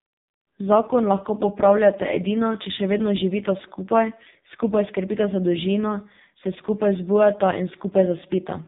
Zakon lahko popravljate edino, če še vedno živita skupaj, skupaj skrbita za družino, se skupaj zbujata in skupaj zaspita.